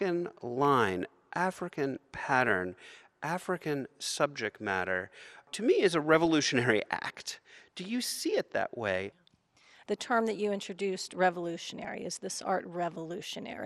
line African pattern, African subject matter, to me is a revolutionary act. Do you see it that way? the term that you introduced, revolutionary, is this art revolutionary?